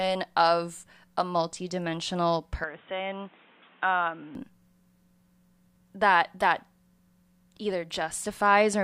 of a multidimensional person um, that that either justifies or